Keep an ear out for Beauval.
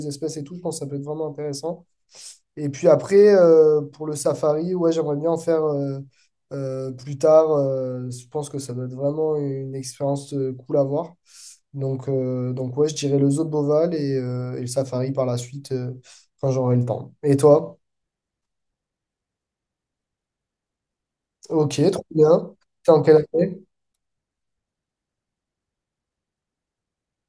espèces et tout. Je pense que ça peut être vraiment intéressant. Et puis après, euh, pour le safari, ouais, j'aimerais bien en faire euh, euh, plus tard. Euh, je pense que ça doit être vraiment une expérience euh, cool à voir. Donc, euh, donc ouais, je dirais le zoo de Beauval et, euh, et le safari par la suite, euh, quand j'aurai le temps. Et toi? Ok, trop bien. T'es en quelle année?